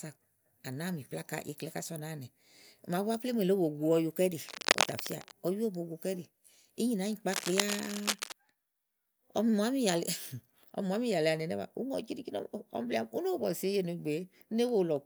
à nàáa mì pláka íkle kasa ú náa nè màaɖu búá plémú èle ówó bòo gu ɔyu kɔ íɖì ówó tà fíàà ínyi nàá nyi kpàákpɛ́á màa ɔmi mù ámìyà le àni ɛnɛ́ ma ùú ŋɔ ciɖi ciɖi ɔmi bleèà ni ó nó wo bɔ̀sì eye nùegbèé néèé wo lɔ̀